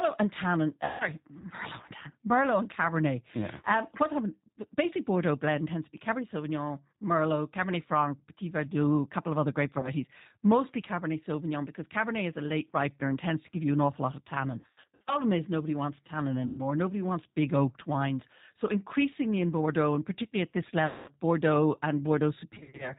and Tannin, uh, sorry, Merlot and Tannin, Merlot and Cabernet. Yeah. Um, what happened? The basic Bordeaux blend tends to be Cabernet Sauvignon, Merlot, Cabernet Franc, Petit Verdot, a couple of other grape varieties, mostly Cabernet Sauvignon because Cabernet is a late ripener and tends to give you an awful lot of tannin. The problem is nobody wants tannin anymore. Nobody wants big oaked wines. So increasingly in Bordeaux, and particularly at this level at Bordeaux and Bordeaux Superior,